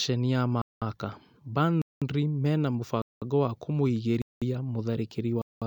(Ceceni ya Marca) Burnely mena mũbango wa kumũingĩria mũtharĩkĩri wa